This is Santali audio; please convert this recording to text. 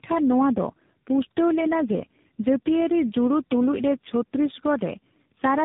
ᱢᱮᱱᱠᱷᱟᱱ ᱱᱚᱣᱟ ᱫᱚ ᱯᱩᱥᱴᱟᱣ ᱞᱮᱱᱟ ᱡᱮ ᱡᱟᱹᱛᱤᱭᱟᱹᱨᱤ ᱡᱩᱲᱩ ᱛᱩᱞᱩᱡ ᱨᱮ ᱪᱷᱚᱛᱛᱤᱥᱜᱚᱲ ᱨᱮ